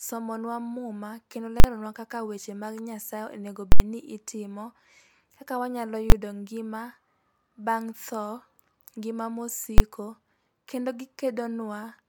somonwa muma kendo leronwa kaka weche mag Nyasaye onego obed ni itimo, kaka wanyalo yudo ngima bang' tho, ngima mosiko. Kendo gikedonwa